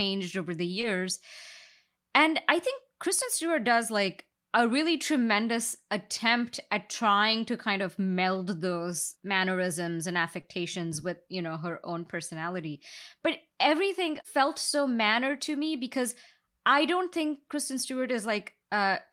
changed over the years. And I think Kristen Stewart does like a really tremendous attempt at trying to kind of meld those mannerisms and affectations with, you know, her own personality. But everything felt so manner to me because I don't think Kristen Stewart is like a